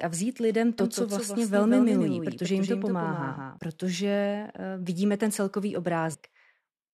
a vzít lidem to, co vlastně velmi milují, protože jim to pomáhá, protože eh, vidíme ten celkový obrázek.